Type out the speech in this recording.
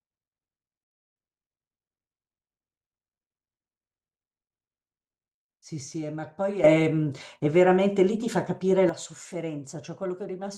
Sì, sì, eh, ma poi è, mm, è veramente lì ti fa capire la sofferenza, cioè quello che è rimasto